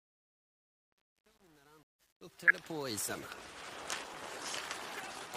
ett ledarskap, han har ett lugn när han uppträder på isen.